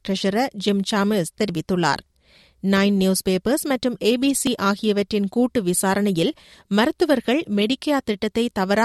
treasurer Jim Chalmers தெரிவித்துள்ளார் Nine news papers மற்றும் ABC ஆகியவற்றின் கூட்டு விசாரணையில் மருத்துவர்கள் மெடிக்கேர் திட்டத்தை தவறாக